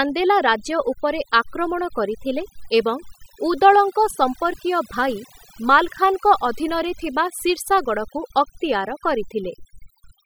ଚାନ୍ଦେଲା ରାଜ୍ୟ ଉପରେ ଆକ୍ରମଣ କରିଥିଲେ ଏବଂ ଉଦଳଙ୍କ ସମ୍ପର୍କୀୟ ଭାଇ ମାଲଖାନ୍‌ଙ୍କ ଅଧୀନରେ ଥିବା ସିର୍ସାଗଡ଼଼କୁ ଅକ୍ତିଆର କରିଥିଲେ ।